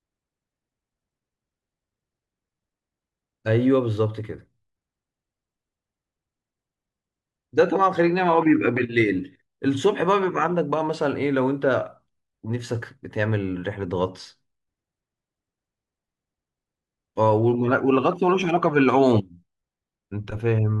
ايوه بالظبط كده ده طبعا خليج نعمة هو بيبقى بالليل الصبح بقى بيبقى عندك بقى مثلا إيه لو أنت نفسك تعمل رحلة غطس اه والم- والغطس ملوش علاقة بالعوم أنت فاهم